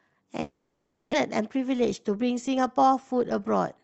and honoured and privileged to bring Singapore food abroad